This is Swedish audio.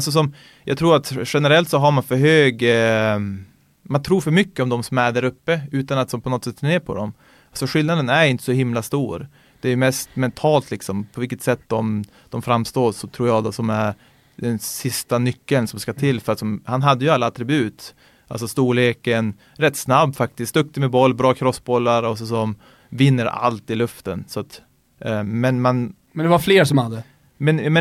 alltså som, jag tror att generellt så har man för hög, eh, man tror för mycket om de som är där uppe utan att som på något sätt ner på dem. Alltså skillnaden är inte så himla stor. Det är mest mentalt liksom, på vilket sätt de, de framstår så tror jag då som är den sista nyckeln som ska till för att som, han hade ju alla attribut. Alltså storleken, rätt snabb faktiskt, duktig med boll, bra crossbollar och så som vinner allt i luften. Så att, eh, men, man, men det var fler som hade? Men, men